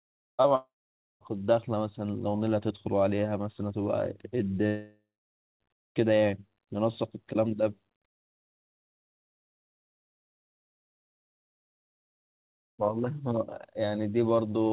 أو الدخلة مثلا لو نيلة هتدخلوا عليها مثلا تبقى إيه الدنيا كده يعني ننسق الكلام ده والله ما- يعني دي برضو